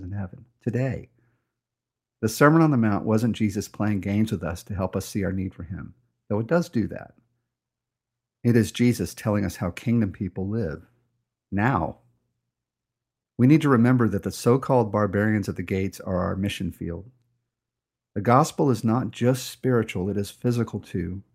in heaven today. The Sermon on the Mount wasn't Jesus playing games with us to help us see our need for Him, though it does do that. It is Jesus telling us how kingdom people live now we need to remember that the so called barbarians at the gates are our mission field. The gospel is not just spiritual, it is physical too.